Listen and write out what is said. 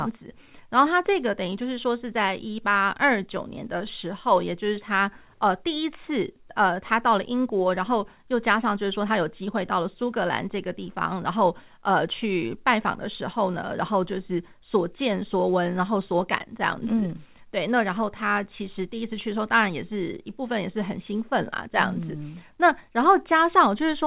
子。然后他这个等于就是说是在一八二九年的时候，也就是他呃第一次呃他到了英国，然后又加上就是说他有机会到了苏格兰这个地方，然后呃去拜访的时候呢，然后就是所见所闻，然后所感这样子。对，那然后他其实第一次去的时候，当然也是一部分也是很兴奋啊，这样子。那然后加上就是说，